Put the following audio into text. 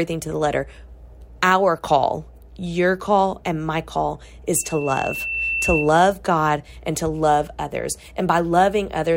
everything to the letter. Our call, your call, and my call is to love, to love God and to love others. And by loving others,